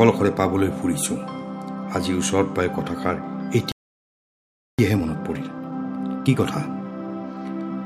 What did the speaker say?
অকলশৰে পাবলৈ ফুৰিছোঁ আজি ওচৰত পাই কথাষাৰ এতিয়াহে মনত পৰিল কি কথা